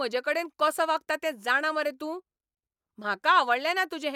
म्हजेकडेन कसो वागता तें जाणा मरे तूं? म्हाका आवडलेंना तुजें